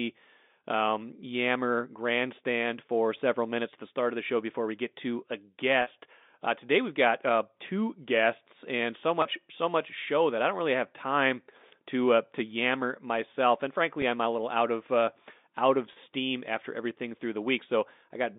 um, yammer grandstand for several minutes at the start of the show before we get to a guest. Uh, today we've got uh, two guests and so much so much show that I don't really have time to uh, to yammer myself. And frankly, I'm a little out of uh, out of steam after everything through the week. So I got